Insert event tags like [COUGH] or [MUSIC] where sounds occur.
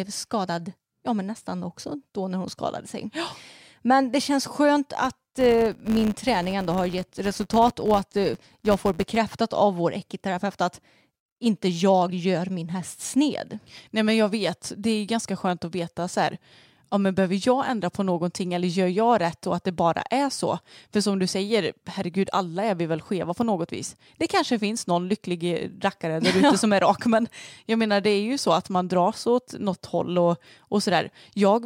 blev skadad ja, men nästan också då när hon skadade sig. Ja. Men det känns skönt att eh, min träning ändå har gett resultat och att eh, jag får bekräftat av vår ekiterapeut att inte jag gör min häst sned. Nej men jag vet, det är ganska skönt att veta så här ja, men behöver jag ändra på någonting eller gör jag rätt och att det bara är så? För som du säger, herregud, alla är vi väl skeva på något vis. Det kanske finns någon lycklig rackare där [LAUGHS] ute som är rak, men jag menar det är ju så att man dras åt något håll och, och sådär. Jag